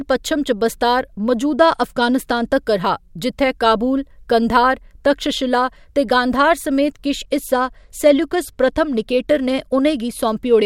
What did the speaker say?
पच्छम च बस्तार मजूदा अफगानिस्तान तक्कर हा जित्थै काबुल, कंधार, तक्षशिला ते गांधार समेत किश हिस्सा सेल्यूकस पैह्‌लें निकेटर ने उ'नें गी सौंपी